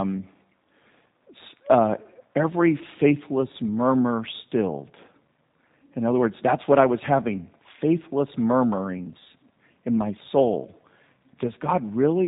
um, uh, every faithless murmur stilled. In other words, that's what I was having faithless murmurings in my soul. Does God really,